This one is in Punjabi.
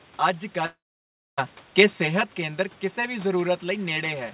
ਅੱਜ ਕੱਲ੍ਹ ਹਾਂ ਕਿ ਸਿਹਤ ਕੇਂਦਰ ਕਿਸੇ ਵੀ ਜ਼ਰੂਰਤ ਲਈ ਨੇੜੇ ਹੈ ।